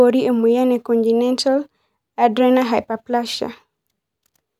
emoyian e congenital adrena hyperplasia?